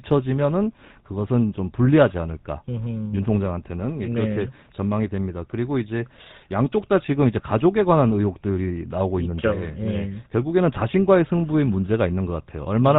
비춰지면은 그것은 좀 불리하지 않을까 으흠. 윤 총장한테는 예, 네. 그렇게 전망이 됩니다. 그리고 이제 양쪽 다 지금 이제 가족에 관한 의혹들이 나오고 있는데 예. 네. 결국에는 자신과의 승부의 문제가 있는 것 같아요. 얼마나